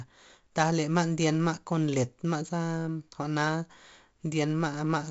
taj le ma' ndyenma' kon let ma' za kon jwa'naza ndyenma' ma'